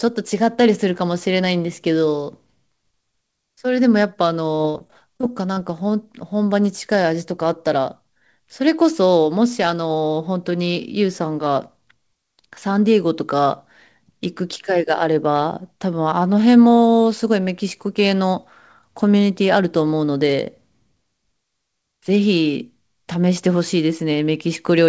ょっと違ったりするかもしれないんですけど、それでもやっぱあの、どっかなんか本、本場に近い味とかあったら、それこそ、もしあの、本当にユウさんがサンディエゴとか行く機会があれば、多分あの辺もすごいメキシコ系のコミュニティあると思うので、ぜひ試してほしいですね、メキシコ料